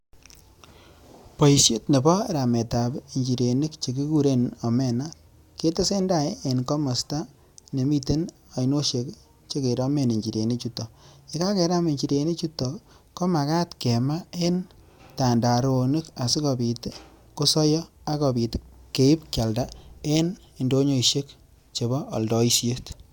Boisite nebo rametab injirenik che kiguren omena ketesentai en komostanemiten ainoshek che keromen injirenichuto, ye kageram injirenichuto komagat kema en tandaronik asikobit kosoiyo ak kobit keib kyalda en ndonyoishek chebo oldoishet.